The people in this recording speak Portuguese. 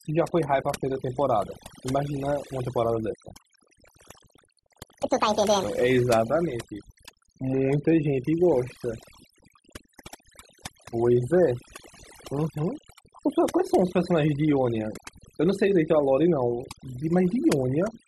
se já foi hype a primeira temporada, imagina uma temporada dessa. Tu tá entendendo? É exatamente. Muita gente gosta. Pois é. Uhum. Os, quais são os personagens de Ionia? Eu não sei direito a lore, não. De, mas de Ionia?